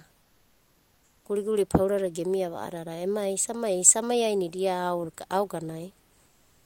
gurigurida pauradada gemiava a'adada isa mai ainidia ia aoganai